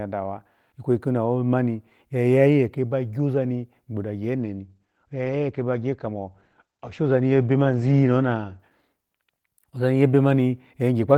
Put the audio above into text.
yadawa ikweyi koni awo mani oya yayi leke ba joza ni gbodagye ene ni, oya yayi leke ba gye kamo, ash oza ni yebe mani zi ni ona, oza ni yebe mani ya yigye kpase